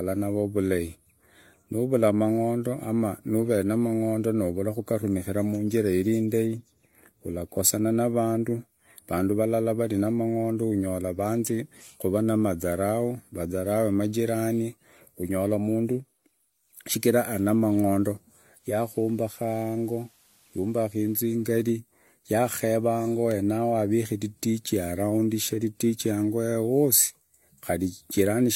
navo vurahi, nuvala amang'ondo ama nove namang'ondo novula kugatumikira munjila indahi ulagasana na vandu, vandu valala vari namang'ondo unyola vatanji kuva namadharau, vadharave majirani. Unyola umundu shigina ari namang'ondo yakumbaka hango, yumbaki inzingari, yakavika iridiji araundishi iridiji hango hehe hosi kari jirani